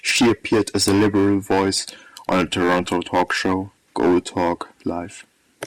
She appeared as the Liberal voice on a Toronto Talk Show, Goldhawk Live!